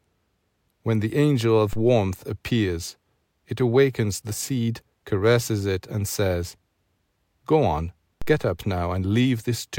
When the angel of warmth appears, it awakens the seed, caresses it, and says, Go on, get up now and leave this